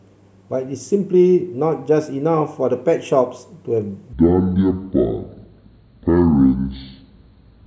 but it's simply not just enough for the pet shops to have done their part parents